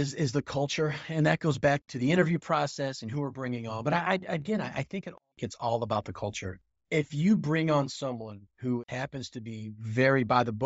is is the culture, and that goes back to the interview process and who we're bringing on. But I, I again, I, I think it, it's all about the culture. If you bring on someone who happens to be very by the